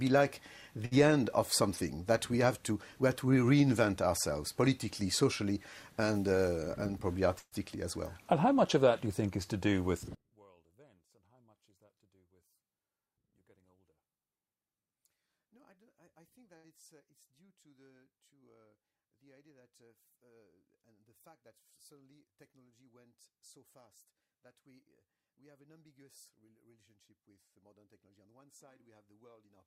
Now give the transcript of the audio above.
be like the end of something that we have to, we have to reinvent ourselves politically, socially, and, uh, and probably artistically as well. And how much of that do you think is to do with world events, and how much is that to do with you're getting older? No, I, don't, I, I think that it's uh, it's due to the to uh, the idea that uh, uh and the fact that suddenly technology went so fast that we uh, we have an ambiguous re relationship with modern technology. On one side, we have the world in our pockets